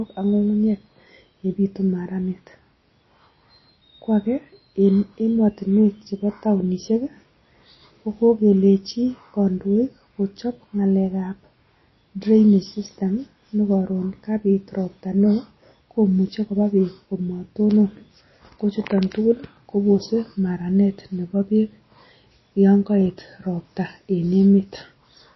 ak ngungunyek yebitu maranet kwage en ematinwek chebo townisiek ko kokelechi kandoik kochab ngalekab drainage system amu karon karobon ropta neoo komuche koba beek komatonon ,kochuton tugul kobose maranet nebo beek yan kaet ropta en emet